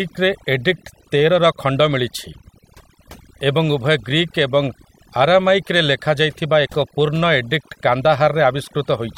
Greek ରେ edict ତେରର ଖଣ୍ଡ ମିଳିଛି, ଏବଂ ଉଭୟ ଗ୍ରୀକ୍ ଏବଂ ଆରାମାଇକ୍ ରେ ଲେଖାଯାଇଥିବା ଏକ ପୂର୍ଣ୍ଣ ଏଡିକ୍ଟ କାନ୍ଦାହାରରେ ଆବିଷ୍କୃତ ହୋଇଛି